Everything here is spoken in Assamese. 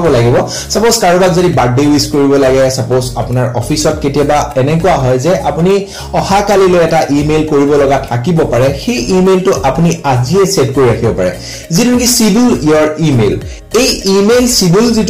লাগিব ছাপ'জ কাৰোবাক যদি বাৰ্থডে উইচ কৰিব লাগে চাপ'জ আপোনাৰ অফিচত কেতিয়াবা এনেকুৱা হয় যে আপুনি অহাকালিলৈ এটা ইমেইল কৰিব লগা থাকিব পাৰে সেই ইমেইলটো আপুনি আজিয়ে ছেট কৰি ৰাখিব পাৰে যিটো নেকি চিডুল ইয়'ৰ ইমেইল এই ইমেইল চিডিউল যিটো